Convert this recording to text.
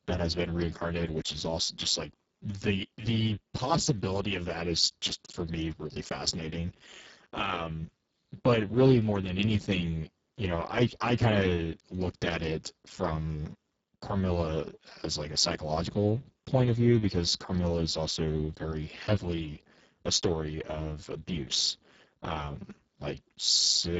that has been reincarnated? Which is also just like the the possibility of that is just for me really fascinating. Um, but really more than anything, you know, I I kind of looked at it from Carmilla as like a psychological point of view because Carmilla is also very heavily a story of abuse, um, like